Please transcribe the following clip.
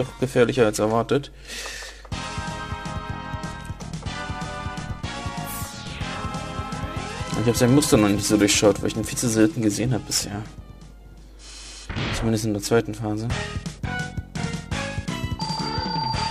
doch gefährlicher als erwartet. Ich habe sein Muster noch nicht so durchschaut, weil ich ihn viel zu selten gesehen habe bisher. Zumindest in der zweiten Phase.